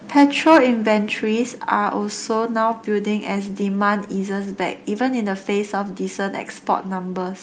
petrol inventories are also now building as demand eases back even in the face of decent export numbers